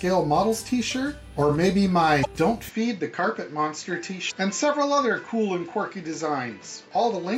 Scale Models t-shirt, or maybe my Don't Feed the Carpet Monster t-shirt, and several other cool and quirky designs. All the links